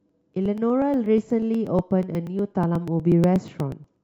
Eleanora recently open a new Talam Ubi restaurant